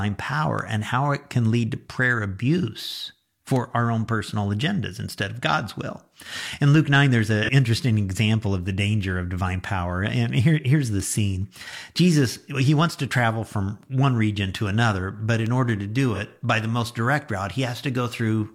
power and how it can lead to prayer abuse for our own personal agendas instead of God's will. In Luke 9, there's an interesting example of the danger of divine power. And here, here's the scene Jesus, he wants to travel from one region to another, but in order to do it by the most direct route, he has to go through